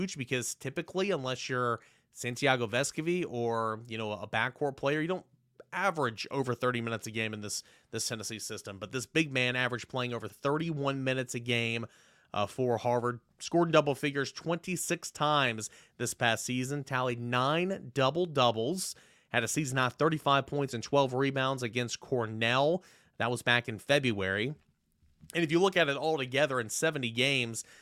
because typically unless you're Santiago Vescovi or, you know, a backcourt player, you don't average over 30 minutes a game in this this Tennessee system. But this big man averaged playing over 31 minutes a game uh, for Harvard. Scored in double figures 26 times this past season, tallied nine double doubles, had a season high 35 points and 12 rebounds against Cornell. That was back in February. And if you look at it all together in 70 games,